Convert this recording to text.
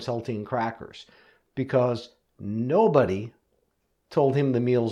saltine crackers because nobody told him the meals